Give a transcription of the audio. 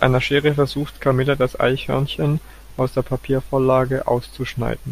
einer Schere versucht Camilla das Eichhörnchen aus der Papiervorlage auszuschneiden.